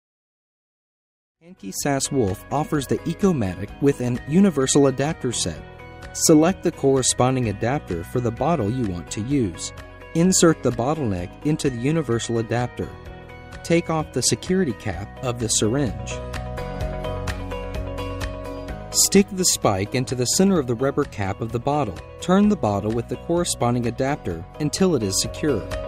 bottleneck sizes, Henke Sass Wolf offers the Ecomatic with an universal adapter set. Select the corresponding adapter for the bottle you want to use. Insert the bottleneck into the universal adapter. Take off the security cap of the syringe. Stick the spike into the center of the rubber cap of the bottle. Turn the bottle with the corresponding adapter until it is secure.